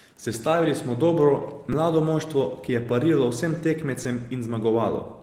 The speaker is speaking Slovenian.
Sestavili smo dobro, mlado moštvo, ki je pariralo vsem tekmecem in zmagovalo.